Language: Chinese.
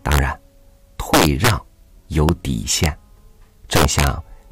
当然，退让有底线，正像